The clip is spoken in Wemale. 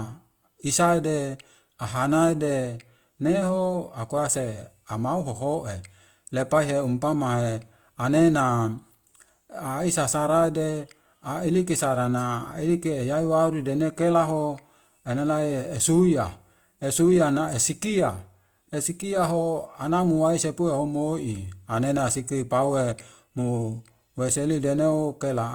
isaide ahanaide neho akuase amau ho'o he napahe umpama e anena aisasarage a inike sarana inike yauwaru dinikelaho anilahe esuia, esuia na esikia, esikia ho anamuai sepui homo'i anena siki paue mu waisilidene'u kela